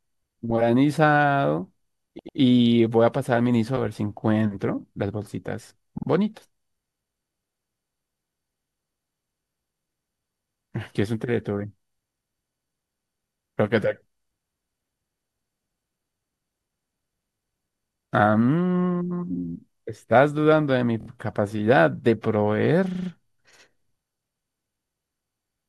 guaranizado. Y voy a pasar al Miniso a ver si encuentro las bolsitas bonitas. que es un Teletubby. Creo que te- Ah, mm, ¿estás dudando de mi capacidad de proveer